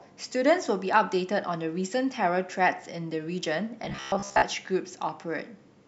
students will be updated on the recent terror threats in the region and how such groups operate